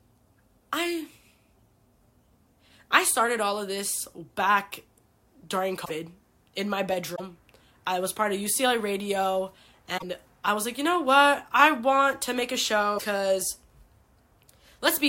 I. I started all of this back during COVID in my bedroom. I was part of UCLA Radio and I was like, you know what? I want to make a show because let's be